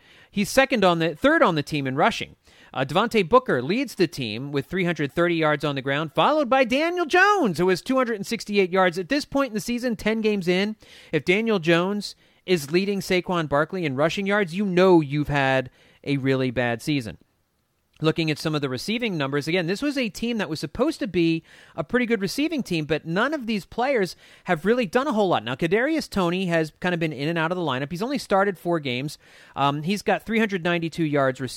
He's second on the third on the team in rushing. Uh, Devontae Booker leads the team with 330 yards on the ground, followed by Daniel Jones, who has 268 yards at this point in the season, 10 games in. If Daniel Jones is leading Saquon Barkley in rushing yards, you know you've had a really bad season looking at some of the receiving numbers again this was a team that was supposed to be a pretty good receiving team but none of these players have really done a whole lot now Kadarius Toney has kind of been in and out of the lineup he's only started four games um, he's got 392 yards